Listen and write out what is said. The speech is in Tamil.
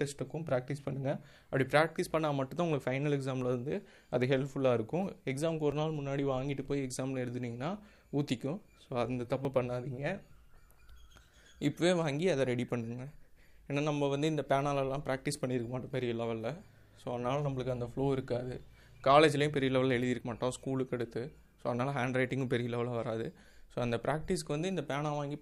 டெஸ்ட்டுக்கும் ப்ராக்டிஸ் பண்ணுங்கள் அப்படி ப்ராக்டிஸ் பண்ணால் மட்டும்தான் உங்களுக்கு ஃபைனல் எக்ஸாமில் வந்து அது ஹெல்ப்ஃபுல்லாக இருக்கும் எக்ஸாமுக்கு ஒரு நாள் முன்னாடி வாங்கிட்டு போய் எக்ஸாமில் எழுதுனீங்கன்னா ஊற்றிக்கும் ஸோ அந்த தப்பு பண்ணாதீங்க இப்போவே வாங்கி அதை ரெடி பண்ணுங்க ஏன்னா நம்ம வந்து இந்த பேனாலெல்லாம் ப்ராக்டிஸ் பண்ணியிருக்க மாட்டோம் பெரிய லெவலில் ஸோ அதனால் நம்மளுக்கு அந்த ஃப்ளோ இருக்காது காலேஜ்லேயும் பெரிய லெவலில் எழுதியிருக்க மாட்டோம் ஸ்கூலுக்கு எடுத்து ஸோ அதனால் ஹேண்ட் ரைட்டிங்கும் பெரிய லெவலில் வராது ஸோ அந்த ப்ராக்டிஸ்க்கு வந்து இந்த பேனா வாங்கி